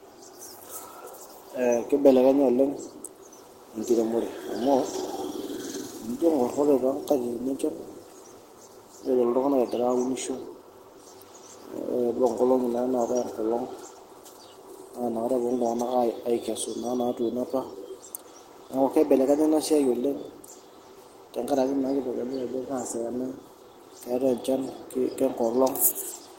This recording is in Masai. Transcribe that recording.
Ee kibelekenye oleng' enkiremore amu ore toonkatitin enchan ninepu iltung'anak egira aunisho ee ore nkolong'i duo naatai enkolong' naa ina kata eponu iltung'anak aikesu naa inaatuno apa neeku kibelekenye ina siai oleng' tenkaraki naa mitegemea ajo kaa saa ena keetai enchan kengolong'